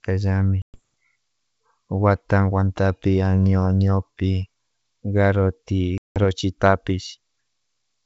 llami wata watapi año añopi garoti garochitapish